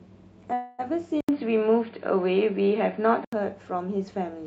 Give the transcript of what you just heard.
ever since we moved away we have not heard from his family